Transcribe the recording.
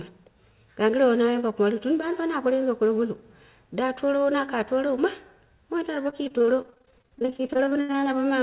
kumat gangɨre mono anata yambe kumat tun ɓamu fa na kara yinge koro golo da tor kya torou ma mo na tano bo kii tor bone kii tor bona nai anabo